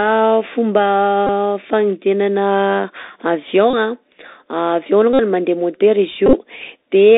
Fomba fagnidinana avion, avion alongany mandeha moteur izy io, de